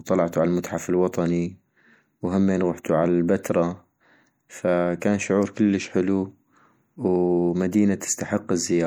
عالمتحف الوطني ، وهمين غحتو عالبترا ، فكان شعور كلش حلو ومدينة تستحق الزيارة